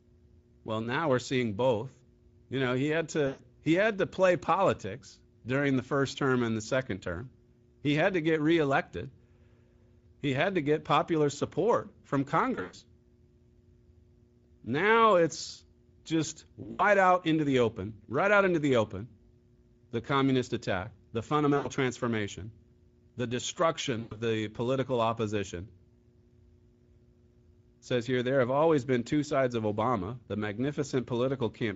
well, now we're seeing both. You know, he had to he had to play politics during the first term and the second term. He had to get reelected. He had to get popular support from Congress. Now it's just wide out into the open, right out into the open, the communist attack, the fundamental transformation, the destruction the political opposition says here there have always been two sides of Obama the magnificent political